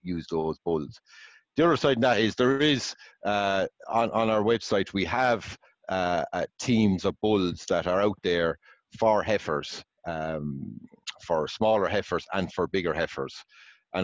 use those bulls. The other side of that is there is, uh, on, on our website, we have uh, uh, teams of bulls that are out there for heifers, um, for smaller heifers and for bigger heifers. And